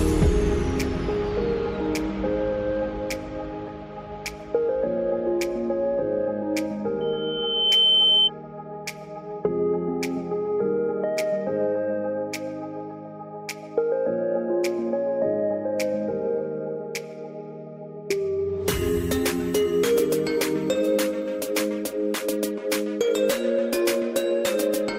Música